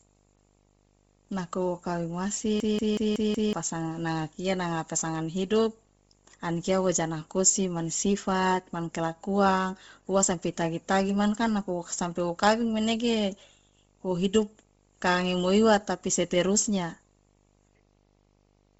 nako wo kawing wasi nanga kia nanga pasangan hidup an kia woja nakosi man sifat man kalakuan uwa sampe itagi tagi man kan nako samping wo kawing manege wo hidup ka ange moi uwa tapi seterusnya.